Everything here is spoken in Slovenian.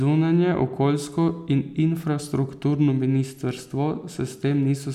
Zunanje, okoljsko in infrastrukturno ministrstvo se s tem niso